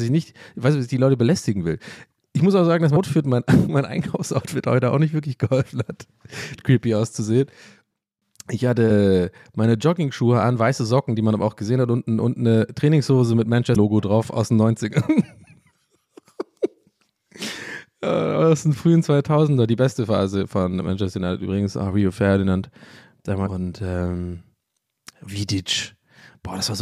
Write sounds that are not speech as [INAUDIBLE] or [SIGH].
ich nicht, weiß ich, die Leute belästigen will. Ich muss auch sagen, dass mein Outfit, mein, [LAUGHS] mein Einkaufsoutfit heute auch nicht wirklich geholfen hat, nicht creepy auszusehen. Ich hatte äh, meine Jogging-Schuhe an, weiße Socken, die man aber auch gesehen hat, und, und eine Trainingshose mit Manchester United-Logo drauf aus den 90ern. [LAUGHS] Äh, aus den frühen 2000er, die beste Phase von Manchester United übrigens, auch Rio Ferdinand damals und ähm, Vidic. Boah, das war so